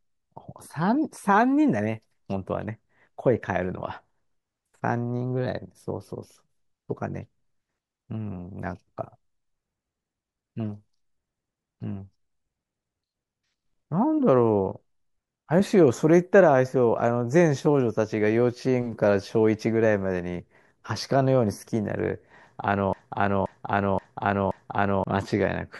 う。3、三人だね。本当はね。声変えるのは。3人ぐらい。そうそうそう。とかね。うん、なんか。うん。うんなんだろう。あれですよ、それ言ったらあれですよ、あの、全少女たちが幼稚園から小1ぐらいまでに、はしかのように好きになる、あの、間違いなく。